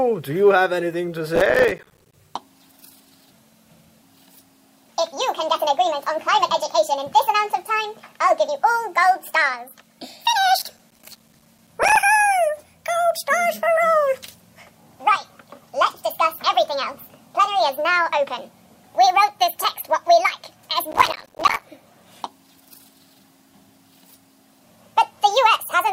do you have anything to say? If you can get an agreement on climate education in this amount of time, I'll give you all gold stars. Finished! Woohoo! Gold stars for else. Plenary is now open. We wrote this text what we like. Es bueno, no? But the US hasn't